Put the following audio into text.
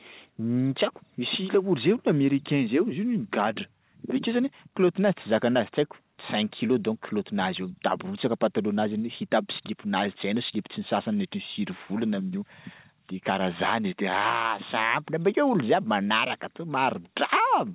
n- tsy haiko misy laolo zay hono américain zay hozy io gadra, bakeo zany kilaotinazy tsy zakanazy tsy haiko tsy cinq kilo donko kilaotinazy io da brotsaka patalohanazy amin'io hita aby siliponazy tsy hay na slipo tsy nisasa nandritry ny firy volana amin'io de karaha zany de ah sampona bakeo olo jiaby manaraka to, maro draba.